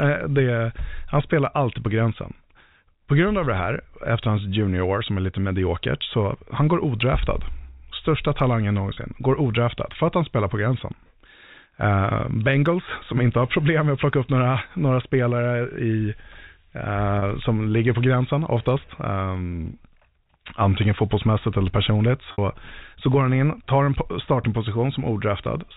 eh, det, han spelar alltid på gränsen. På grund av det här, efter hans juniorår som är lite mediokert, så han går odraftad. Största talangen någonsin, går odraftad för att han spelar på gränsen. Uh, Bengals, som inte har problem med att plocka upp några, några spelare i, uh, som ligger på gränsen oftast. Um, antingen fotbollsmässigt eller personligt, så, så går han in, tar en startingposition som odraftad,